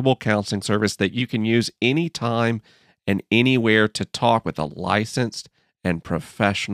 counseling service that you can use anytime and anywhere to talk with a licensed and professional